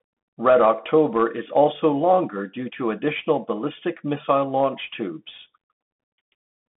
"Red October" is also longer due to additional ballistic missile launch tubes.